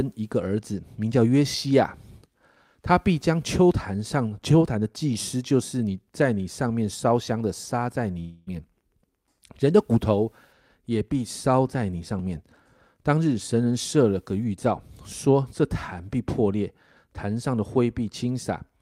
一个儿子，名叫约西亚。他必将秋坛上秋坛的祭司，就是你在你上面烧香的，杀在你面。人的骨头也必烧在你上面。当日神人设了个预兆，说这坛必破裂，坛上的灰必倾洒。